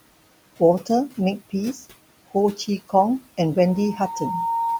Walter Makepeace Ho Chee Kong and Wendy Hutton